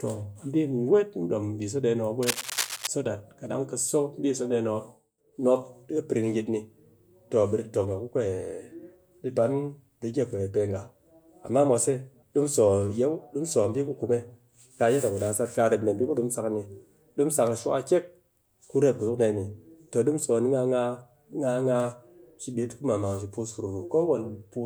toh a mbi ni weet ki dom mbi so dee mop weet so that, kat ɗangka so mbi so dee ni mop, dɨ ka piring yit ni, toh ɓe di tong nga ku di pan rege nga, amma mwase di mu so giyong, du mu, a mbi ku kume, ka yadda ku na sat, kaa rep mee mbi ku dɨ mu sak ni, di sak a shuwa kyek, ku rep kuzuk dee ni, di mu so a ni ngaa ngaa, shi bit ku mang mang, shi puus ku ru ru, kowane wane puus